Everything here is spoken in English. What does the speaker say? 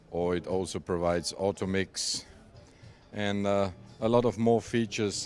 or it also provides auto mix and uh, a lot of more features